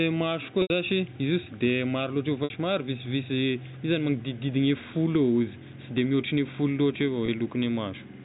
maso koa zashy izy io sy de maro loatra io fa somary visivisy, izy zagny manodidididy gne folo eo izy, sy de mihoatry gne folo loatry eo avao e lokon'ny maso.